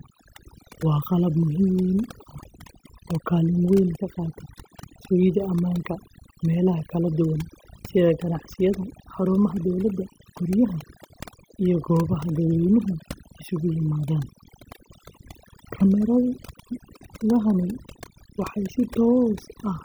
ah, waa qalab muhiim ah oo kaalin weyn ka qaata sugidda ammaanka meelaha kala duwan sida ganacsiyada, xarumaha dowladda, guryaha, iyo goobaha dadweynuhu isugu yimaadaan. Kamaradahani waxay si toos ah